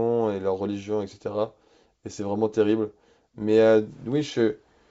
et leur religion, etc. Et c'est vraiment terrible. Mais euh, oui, je,